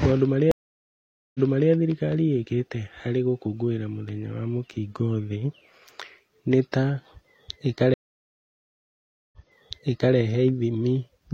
Maũndũ marĩa thirikari ĩkĩte harĩ gũkũngũĩra mũthenya wa mũkingo thĩ nĩ ta, ĩkarehe ithimi